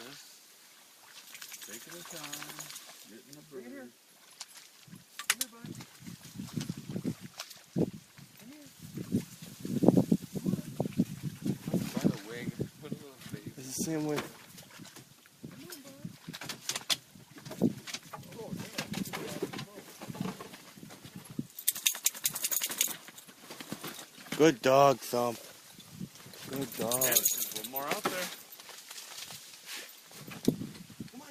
just taking her time, getting the bird. same way. Good dog, Thump. Good dog. Yeah,